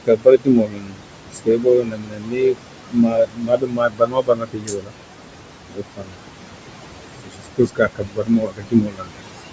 ka bala dimoo loŋ ne. parisiko i be wo loŋ na niw i maa. maa, barama woo barama ke yiroo la, a be faa la le. se susiti pisiko a ka baramoo, a ka dimoo loŋ ne